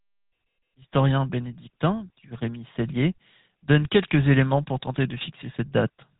L'historien bénédictin du Remi Ceillier donne quelques éléments pour tenter de fixer cette date.